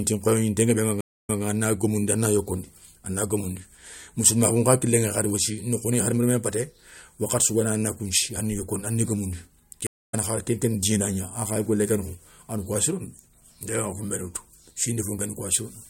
ŋa da a na guémoundi a na yokoundi, a na guémoundi, missilmakhoun nkha kiléŋéyi khadi aussi nokhouni hadama remme npété wakhati sou ganari a na kounthi, a ni gomoundi ken keni dina akhayi golé ké nokho, a na kouwa sirono dé. Nke ga founbé bé tou siyindi fo nkéni kouwa sirono.